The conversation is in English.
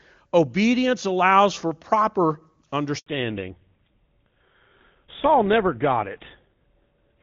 obedience allows for proper understanding. Saul never got it.